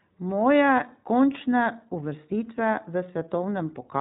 Moje končne uvrstitve v svetovnem